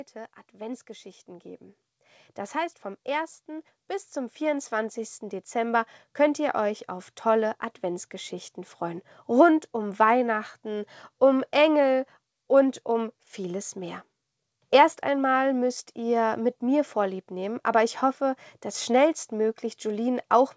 heute Adventsgeschichten geben. Das heißt, vom 1. bis zum 24. Dezember könnt ihr euch auf tolle Adventsgeschichten freuen, rund um Weihnachten, um Engel und um vieles mehr. Erst einmal müsst ihr mit mir Vorlieb nehmen, aber ich hoffe, dass schnellstmöglich Julien auch